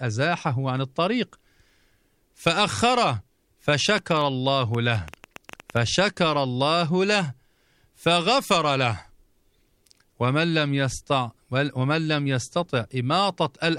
أزاحه عن الطريق فأخره فشكر الله له فشكر الله له فغفر له ومن لم يستطع ومن لم يستطع إماطة